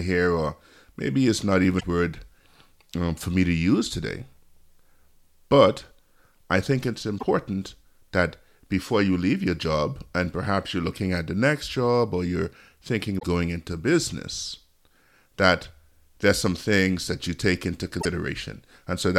hear, or maybe it's not even word um, for me to use today. But I think it's important that before you leave your job, and perhaps you're looking at the next job or you're thinking going into business, that there's some things that you take into consideration. And so